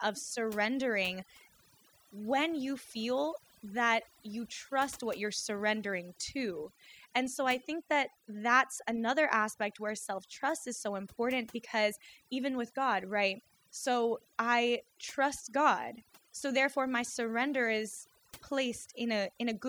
of surrendering when you feel that you trust what you're surrendering to. And so I think that that's another aspect where self trust is so important because even with God, right? So I trust God. So therefore, my surrender is placed in a in a